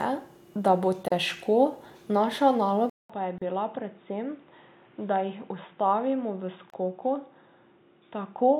da bo težko, naša naloga pa je bila predvsem, da jih ustavimo v skoku, tako